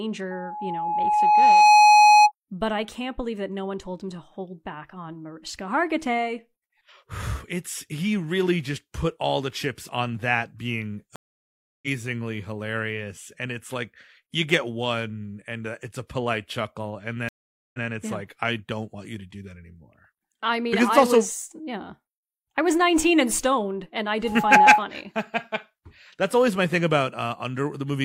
danger you know makes it good but i can't believe that no one told him to hold back on mariska hargitay it's he really just put all the chips on that being amazingly hilarious and it's like you get one and uh, it's a polite chuckle and then it's yeah. like i don't want you to do that anymore i mean it's I also was, yeah i was 19 and stoned and i didn't find that funny That's always my thing about uh, under the movie